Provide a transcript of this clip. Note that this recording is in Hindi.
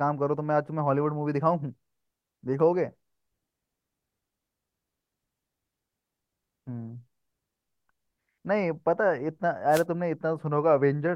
काम करो तो मैं आज तुम्हें हॉलीवुड मूवी दिखाऊं देखोगे हम्म नहीं पता है, इतना अरे तुमने इतना तो सुना होगा अवेंजर्स